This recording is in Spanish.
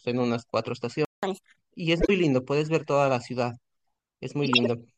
en unas cuatro estaciones. Y es muy lindo, puedes ver toda la ciudad, es muy lindo.